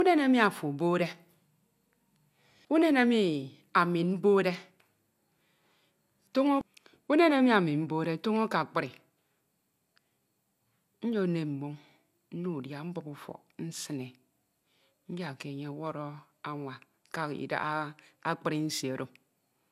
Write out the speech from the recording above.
unen emi ami mbokde toño ke akpri nyono e mmoñ nno e udia mbup ufọk nsin e nyakke e enye ọwọrọ anwa kaña kidaha akpri nsie oro